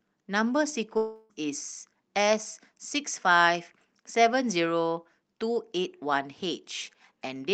number sequence is S six five seven zero two eight one H and date